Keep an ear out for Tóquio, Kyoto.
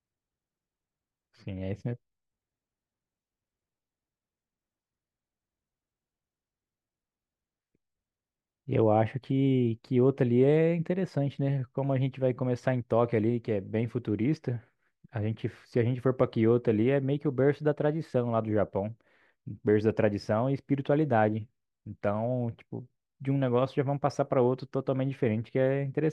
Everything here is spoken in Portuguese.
Sim, é isso mesmo. E eu acho que Kyoto ali é interessante, né? Como a gente vai começar em Tóquio ali, que é bem futurista, a gente, se a gente for para Kyoto ali, é meio que o berço da tradição lá do Japão. Berço da tradição e espiritualidade. Então, tipo, de um negócio já vamos passar para outro totalmente diferente, que é interessante,